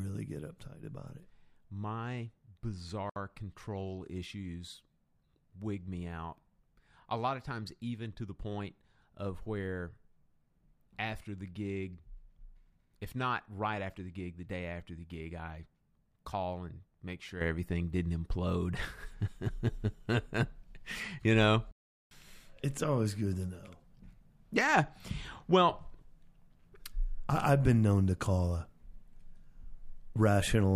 really get uptight about it. My bizarre control issues wig me out. A lot of times, even to the point of where after the gig, if not right after the gig, the day after the gig, I call and make sure everything didn't implode. you know? It's always good to know. Yeah. Well, I, have been known to call a rational